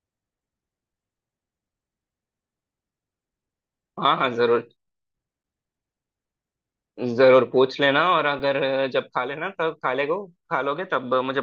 हाँ हाँ जरूर जरूर पूछ लेना और अगर जब खा लेना तब खा लेगो खा लोगे तब मुझे